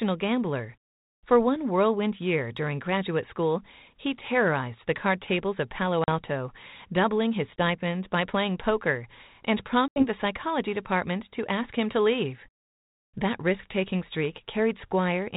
gambler for one whirlwind year during graduate school, he terrorized the card tables of Palo Alto, doubling his stipend by playing poker and prompting the psychology department to ask him to leave. That risk taking streak carried Squire